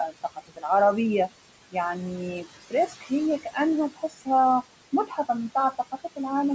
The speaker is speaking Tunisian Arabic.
الثقافات العربيه، يعني تقريبا هي كأنها تحسها متحف من تاع ثقافات العالم